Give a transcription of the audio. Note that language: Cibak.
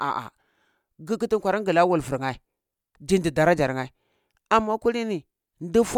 ahah ah, gikiti kwaran gla wulfurnye zindi darajarnye, amma kulini du